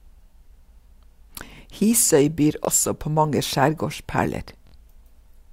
Hisøy byr også på mange skjærgårdsperler.